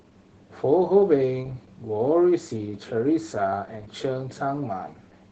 Fong Hoe Beng Goh Rui Si Theresa and Cheng Tsang Man